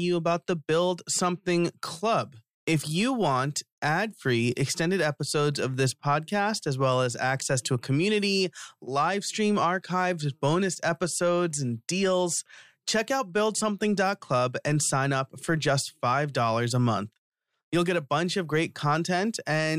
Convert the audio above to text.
you about the Build Something Club. If you want ad free extended episodes of this podcast, as well as access to a community, live stream archives, bonus episodes, and deals, check out buildsomething.club and sign up for just $5 a month. You'll get a bunch of great content and